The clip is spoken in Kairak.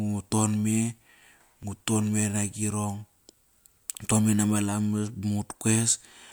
ngu ton me, ngu ton me nagirong, ngu ton me nama lamas ba ngut ques.